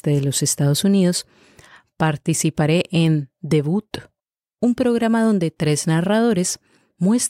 de los Estados Unidos, participaré en Debut, un programa donde tres narradores muestran